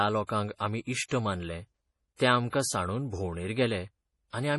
लोकांक आमी इश्ट मानले ते आमकां सांडून भोंवडेर गेले आनी